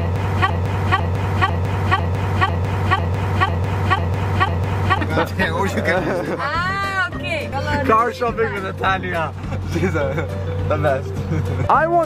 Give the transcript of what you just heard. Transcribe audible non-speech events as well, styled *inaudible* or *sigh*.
But you can is Ah, okay. Car shopping with Natalia. She's a, uh, the best. *laughs* I want